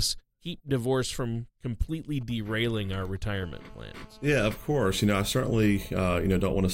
us keep divorce from completely derailing our retirement plans. Yeah, of course. You know, I certainly uh, you know don't want to